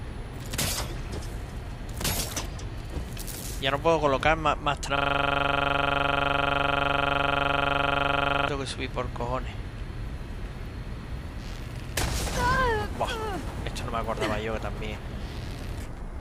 Ya no puedo colocar más, trampas, trampa, tengo que subir por cojones. Buah, esto no me acordaba yo también.